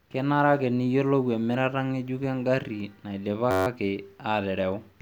Kenare ake niyiolou emirata ngejuk engari naidipaki aatereu